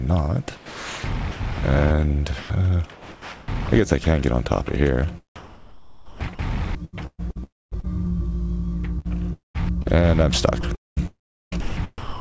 not. And uh, I guess I can get on top of here. And I'm stuck.